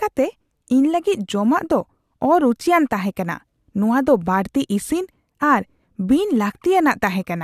ᱞᱮᱠᱟᱛᱮ, ᱤᱧ ᱞᱟᱹᱜᱤᱫ ᱡᱚᱢᱟᱜ ᱫᱚ ᱚᱼᱨᱩᱪᱤᱭᱟᱱ ᱛᱟᱦᱮᱸ ᱠᱟᱱᱟ ᱾ ᱱᱚᱶᱟ ᱫᱚ ᱵᱟᱹᱲᱛᱤ ᱤᱥᱤᱱ ᱟᱨ ᱵᱤᱱ ᱞᱟᱹᱠᱛᱤᱼᱟᱱᱟᱜ ᱛᱟᱦᱮᱸ ᱠᱟᱱᱟ